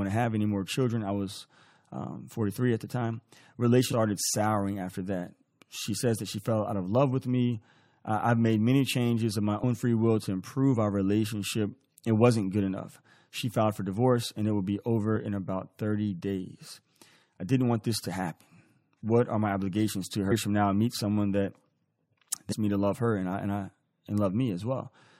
want to have any more children. I was um, 43 at the time. Relationship started souring after that. She says that she fell out of love with me. Uh, I've made many changes of my own free will to improve our relationship. It wasn't good enough. She filed for divorce and it will be over in about 30 days. I didn't want this to happen. What are my obligations to her years from now I meet someone that that me to love her and I and I and love me as well?